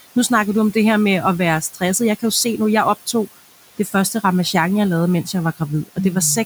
Nu snakker du om det her med at være stresset. Jeg kan jo se nu, jeg optog det første ramachan, jeg lavede, mens jeg var gravid. Og det var